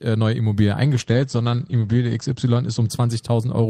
äh, neue Immobilie eingestellt, sondern Immobilie XY ist um 20.000 Euro